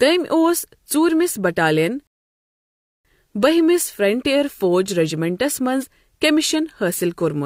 تٔمۍ اوس ژورۍمِس بٹالین، بہہِمس فرنٹیئر فوٗج رجمنٹس منٛز کمیشن حٲصِل کوٚرمُت۔